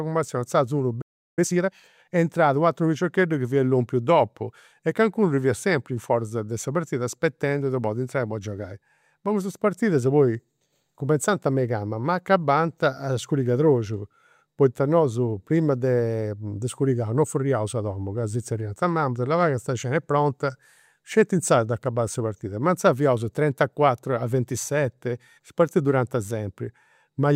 una cumissioni, inzaras unu bessiat e intrat u' ateru piciocheddu chi fiat lompiu dopu. E calincunu ddoi fiat sempri in foras de sa partida spettendi de podi intrai po giogai. Custas partidas poi cumenzant a ma acabant a scurigadroxu, poita nosu prima de de scurigau non furriaus a domu, ca si zerriant i' mamas, labai ca sa cena est pronta. Sceti inzaras dd'acabada sa partida, ma inzaras trentacuatro a ventisette, is partidas durant sempri,